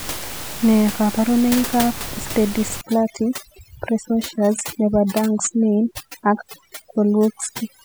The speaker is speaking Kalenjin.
Nee kabarunoikab Osteodysplasty precocious nebo Danks Mayne ak Kozlowski?